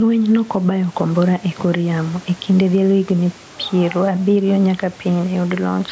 Jolweny nokobayo kombora e kor yamo ekinde dhialo higni piero abirio nyaka piny neyud loch.